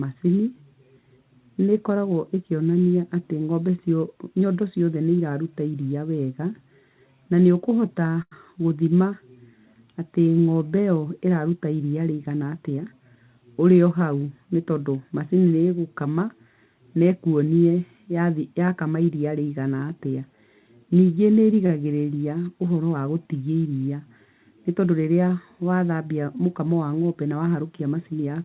macini, nĩkoragwo ĩkĩonania atĩ ng'ombe cio, nyondo ciothe, nĩiraruta iria wega, nanĩũkũhota, gũthima, atĩ ng'ombe ĩyo, ĩraruta iria rĩigana atĩa, ũrĩ ohau, nĩtondũ, macini nĩgũkama, nekuonie yathi yakama iria rĩigana atĩa. Ningĩ nĩgiragĩrĩria ũhoro wa gũtigia iria, nĩtondũ rĩrĩa wathambia mũkamo wa ng'ombe na waharũkia macini yaku,